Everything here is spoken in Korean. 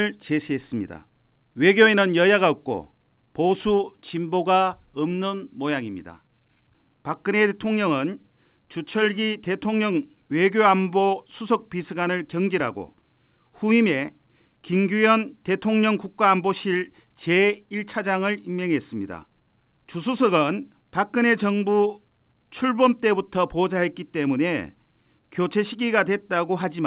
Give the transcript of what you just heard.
제시했습니다. 외교에는 여야가 없고 보수 진보가 없는 모양입니다. 박근혜 대통령은 주철기 대통령 외교안보 수석 비서관을 경질하고 후임에 김규현 대통령 국가안보실 제1차장을 임명했습니다. 주수석은 박근혜 정부 출범 때부터 보좌했기 때문에 교체 시기가 됐다고 하지만